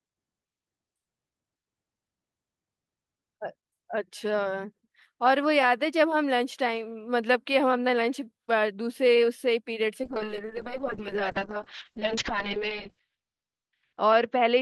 अ- अच्छा और वो याद है जब हम लंच टाइम मतलब कि हम अपना लंच दूसरे उससे पीरियड से खोल लेते थे भाई बहुत मजा आता था लंच खाने में और पहले ही